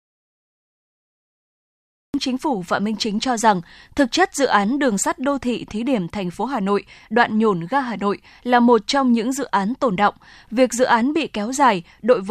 Chính phủ Phạm Minh Chính cho rằng, thực chất dự án đường sắt đô thị thí điểm thành phố Hà Nội, đoạn nhổn ga Hà Nội là một trong những dự án tồn động. Việc dự án bị kéo dài, đội